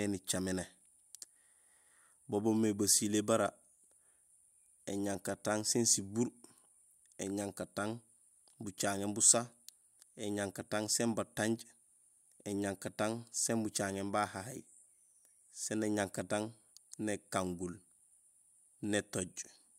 nicaméné bo boomé basilé bara añankatang sin sibuur, éñankatang bucaŋéén busu, éñankatang sin batanj, éñankatang sin bucaŋéén bahahay, sén éñankatang nékangul, nétooj.